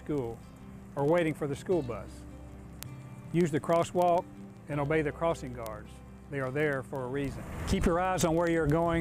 school or waiting for the school bus. Use the crosswalk and obey the crossing guards. They are there for a reason. Keep your eyes on where you're going